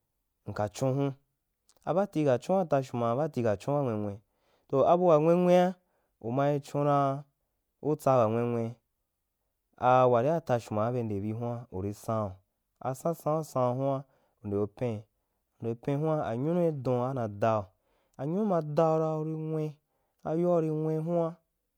mka chun hun a baati ka chun watashifi ma baati ka chun wanwe nwin, toh abuwa nwe nwe a umai chun ra u tsa wa nwe mwe a waria lashumaa be ndebi huan uri saun a sansana u sarun huan u ndeu pein ndeu peīn huan anyunu i doran na dau anyunu ma dau ra uri nwe ayoa uri nwe huan,